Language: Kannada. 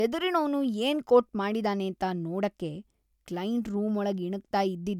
ಎದುರಿನೋನು ಏನ್‌ ಕೋಟ್‌ ಮಾಡಿದಾನೇಂತ ನೋಡಕ್ಕೆ ಕ್ಲೈಂಟ್‌ ರೂಮೊಳಗ್‌ ಇಣುಕ್ತಾ